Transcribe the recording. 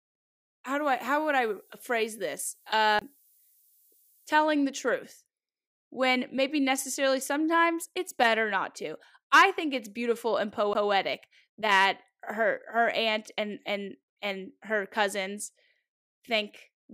how do I how would I phrase this? Um, telling the truth when maybe necessarily sometimes it's better not to. I think it's beautiful and poetic that her her aunt and and and her cousins think